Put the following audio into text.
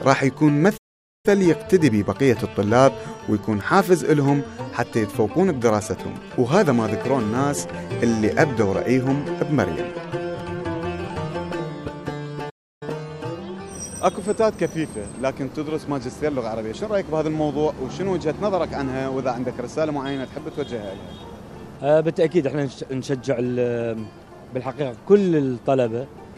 راح يكون مثل يقتدي ببقية الطلاب ويكون حافز إلهم حتى يتفوقون بدراستهم وهذا ما ذكروه الناس اللي أبدوا رأيهم بمريم اكو فتاه كفيفه لكن تدرس ماجستير لغه عربيه، شنو رايك بهذا الموضوع وشنو وجهه نظرك عنها واذا عندك رساله معينه تحب توجهها لها؟ أه، بالتاكيد احنا نشجع بالحقيقه كل الطلبه